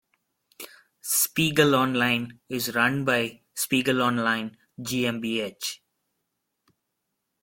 "Spiegel Online" is run by Spiegel Online GmbH.